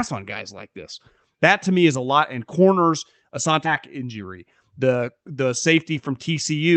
on guys like this? That to me is a lot. And corners, Asante back injury, the the safety from TCU